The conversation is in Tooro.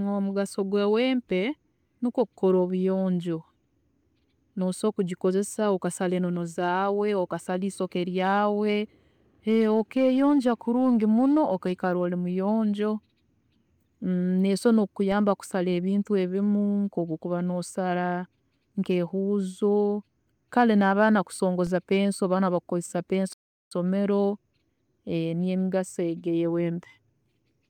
﻿Omugaso gwewempe nikwe kukora obuyonjo, nosobola kugikozesa okasara enono zaawe, okasara eisoke ryaawe, okeyonja kurungi muno okeikara ori muyonjo, nesobora kukuyamba kusara ebintu ebimu nkokuba orikusara nk'ehuuzo, kare n'abaana kusongoza pencil, banu abakukozesa pencil haisomero, niyo migaso egi eya wempe